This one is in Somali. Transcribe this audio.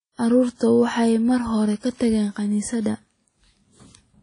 Carruurtu waxay mar hore ka tageen kaniisadda.